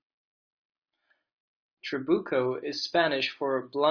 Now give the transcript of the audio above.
Trabuco is Spanish for